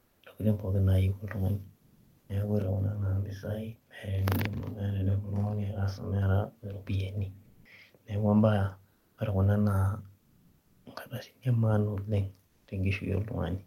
neaku meeta entoki naidim ataasa meeta ropiyani neaku mbaa ore kuna na nkardasini emaana tenkishui oltungani